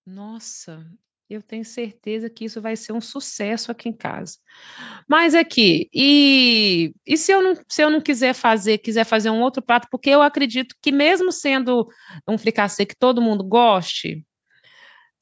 Nossa, eu tenho certeza que isso vai ser um sucesso aqui em casa. Mas aqui, e, e se eu não, se eu não quiser fazer, quiser fazer um outro prato, porque eu acredito que mesmo sendo um fricassê que todo mundo goste,